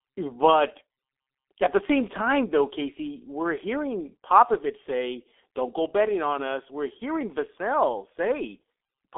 but at the same time, though, Casey, we're hearing Popovich say, "Don't go betting on us." We're hearing Vassell say,